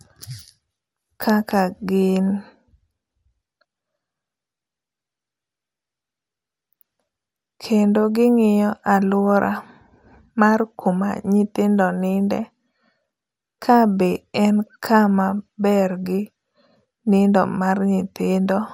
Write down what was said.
kaka gin. Kendo ging'iyo aluora mar kuma nyithindo ninde ka be en kama ber gi nindo mar nyithindo.